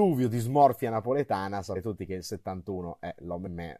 di smorfia napoletana, sapete tutti che il 71 è l'uomo me,